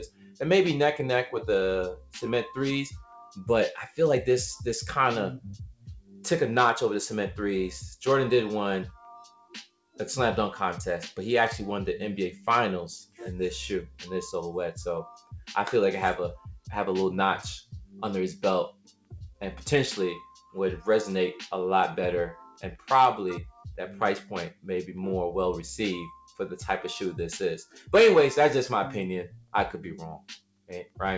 and maybe neck and neck with the Cement Threes. But I feel like this this kind of took a notch over the Cement Threes. Jordan did one a slam dunk contest, but he actually won the NBA Finals in this shoe, in this silhouette. So I feel like I have a I have a little notch under his belt and potentially would resonate a lot better and probably that price point may be more well received for the type of shoe this is. But anyways, that's just my opinion. I could be wrong, eh, right?